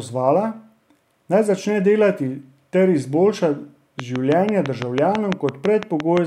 pozvala, naj začne delati ter izboljša življenje državljanom kot predpogoj